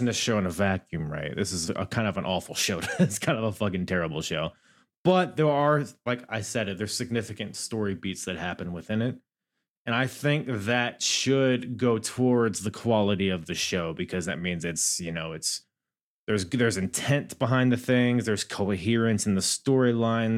this show in a vacuum, right? This is a kind of an awful show. it's kind of a fucking terrible show. But there are, like I said, it there's significant story beats that happen within it. And I think that should go towards the quality of the show because that means it's, you know, it's there's there's intent behind the things, there's coherence in the storylines